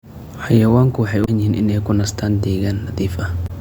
Xayawaanku waxay baahan yihiin inay ku nastaan ??deegaan nadiif ah.